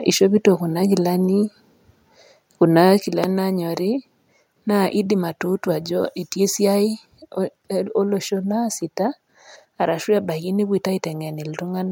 ishopito nkilani kuna kilanik nanyorii naa idim atutuu ajo ketii esiai olosho naasita arashu ebaki nepoito aiteng'en iltung'ana